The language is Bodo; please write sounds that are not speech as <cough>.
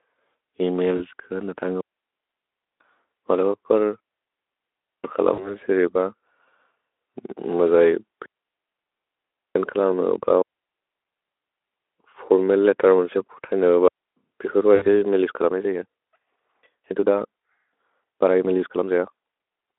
<hesitation> एमैल्स् न थन्गु वले वपर् खमनि जिरिब। मजै सेन्द् खमनि न होग अवु <hesitation> फोर्मल् लेत्तेर् मन्जे। पुतैन् न होब। <hesitation> भेहु वज्दे एमैल् उसे क्लुब्ने जेय। <hesitation> जिहेतु द पर एमैल् उसे क्लुब्ने जेय।